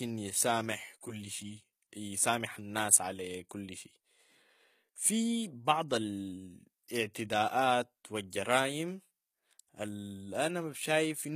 يسامح كل شي، يسامح الناس علي كل شي، في بعض ال- اعتداءات و الجرائم أنا شايف